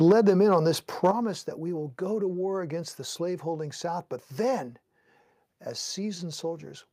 led them in on this promise that we will go to war against the slaveholding South, but then, as seasoned soldiers,